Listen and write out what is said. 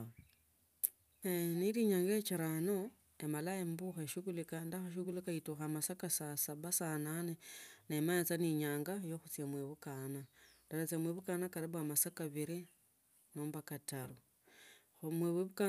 ni inanga ye chirano ino imala imbukha ishughulika ndukashughulika amasaa kaa saa saba saa nane nomanya saa ne inyanga ya khuchia muibakana ndachhia khulibukana ii karibu masaa kabili nomba katanu khu mubakano